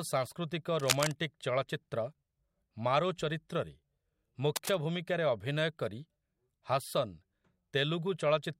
ସାଂସ୍କୃତିକ ରୋମାଣ୍ଟିକ୍ ଚଳଚ୍ଚିତ୍ର 'ମାରୋ ଚରିତ୍ର'ରେ ମୁଖ୍ୟ ଭୂମିକାରେ ଅଭିନୟ କରି ହାସନ୍ ତେଲୁଗୁ ଚଳଚିତ୍ର